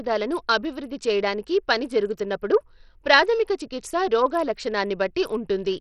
ఔషధాలను అభివృద్ధి చేయడానికి పని జరుగుతున్నప్పుడు, ప్రాథమిక చికిత్స రోగాలక్షణాన్ని బట్టి ఉంటుంది.